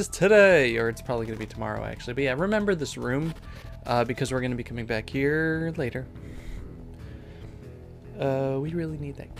today, or it's probably going to be tomorrow, actually. But yeah, remember this room, uh, because we're going to be coming back here later. Uh, we really need that